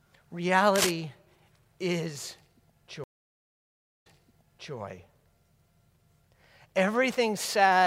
Reality is joy. Everything sad